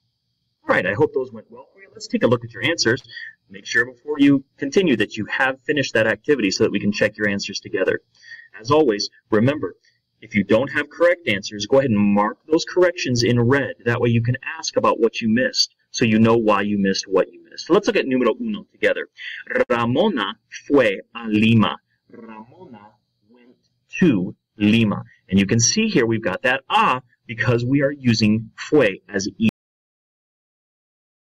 right. I hope those went well for you. Let's take a look at your answers. Make sure before you continue that you have finished that activity so that we can check your answers together. As always, remember, if you don't have correct answers, go ahead and mark those corrections in red. That way you can ask about what you missed so you know why you missed what you missed. So let's look at numero uno together. Ramona fue a Lima. Ramona went to Lima. And you can see here we've got that ah because we are using fue as ir.